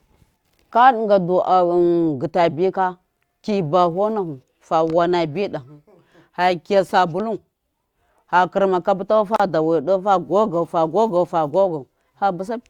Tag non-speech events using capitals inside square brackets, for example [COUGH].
ka ɗɨnga ndu a gɨta bi ka ki baho nafu fa wana bi ɗahɨ [LAUGHS] fa kiya sabulu fa kɨrma kabɨ tafu fa dawai ɗe fa gogau fa gogau fa bɨsau